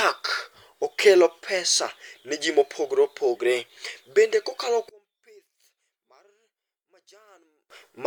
chak okelo pesa ne ji mopogore opogore. Bende kokalo kuom pith mar majan